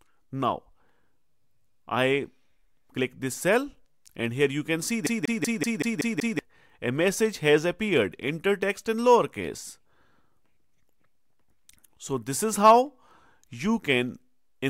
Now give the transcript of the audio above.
now i click this cell and here you can see that a message has appeared enter text in lower case." so this is how you can